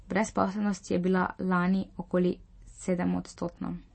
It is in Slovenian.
Brezposelnost je bila lani okoli sedemodstotna.